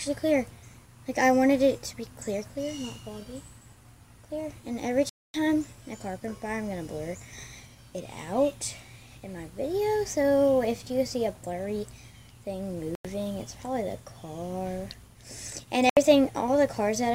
actually clear. Like, I wanted it to be clear, clear, not foggy. Clear. And every time I carpet fire, I'm going to blur it out in my video. So, if you see a blurry thing moving. It's probably the car. And everything, all the cars that